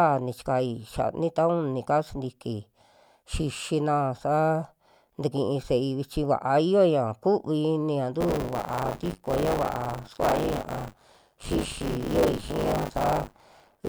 ni chikai xani ta uni ka'a sintiki, xixina saa takii se'ei vichi va'a yioña kuvi iniñantu vaa ntikoña, vaa sukuaña ña'a xixi yioi xiña sa,